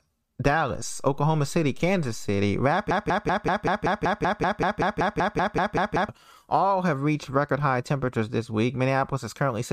Dallas, Oklahoma City, Kansas City, Rapid all have reached record high temperatures this week. Minneapolis is currently